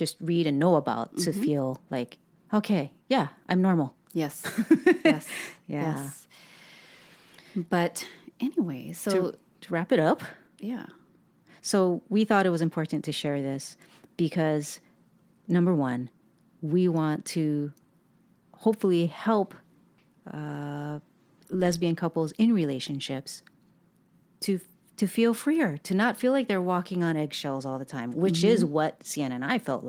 just read and know about mm-hmm. to feel like okay, yeah, I'm normal. Yes. yes. yeah. Yes. But anyway, so to, to wrap it up, yeah. So we thought it was important to share this because number one, we want to hopefully help uh, lesbian couples in relationships to to feel freer, to not feel like they're walking on eggshells all the time, which mm-hmm. is what Siena and I felt